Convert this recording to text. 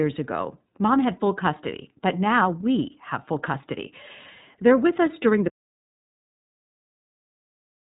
years ago, mom had full custody, but now we have full custody. They're with us during the